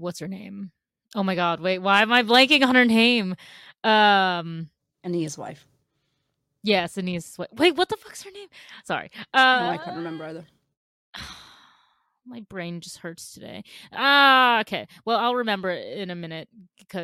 what's her name? Oh my god, wait, why am I blanking on her name? Um, wife. Yes, Aeneas's wife. Wait, what the fuck's her name? Sorry. Uh, no, I can not remember either. my brain just hurts today. Ah, okay. Well, I'll remember it in a minute